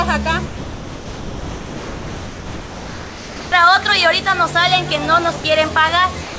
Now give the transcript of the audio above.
acá. otro y ahorita nos salen que no nos quieren pagar,